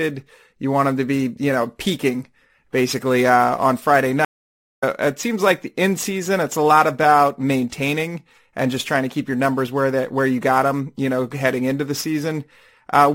you want them to be, you know, peaking basically uh, on Friday night. the it seems like the in season, it's a lot about maintaining and just trying to keep your numbers where that where you got them, you know, heading into the season. Uh,